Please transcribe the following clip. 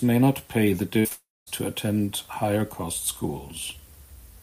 may not pay the difference to attend higher-cost schools.